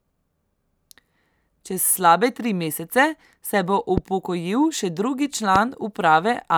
Čez slabe tri mesece se bo upokojil še drugi član uprave